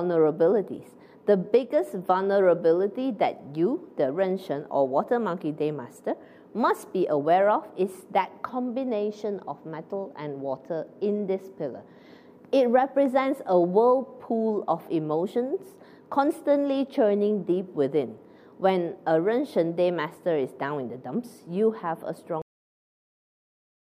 vulnerabilities. The biggest vulnerability that you, the Renshen or Water Monkey Day Master, must be aware of is that combination of metal and water in this pillar. It represents a whirlpool of emotions constantly churning deep within. When a Renshen Master is down in the dumps, you have a strong